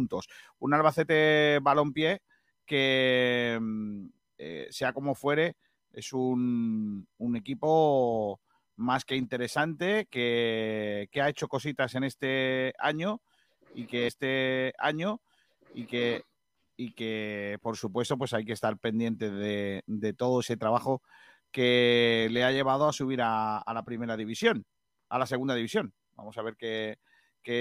puntos. Un Albacete balompié que, mm, sea como fuere, es un, un equipo más que interesante, que, ha hecho cositas en este año y que, y que, por supuesto, pues hay que estar pendiente de, todo ese trabajo que le ha llevado a subir a, la primera división, a la segunda división. Vamos a ver qué,